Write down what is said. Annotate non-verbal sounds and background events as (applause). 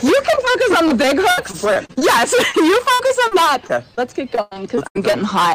you can focus on the big hooks. That's the plan. Yes, (laughs) you focus on that. Okay. Let's get going because I'm get getting hot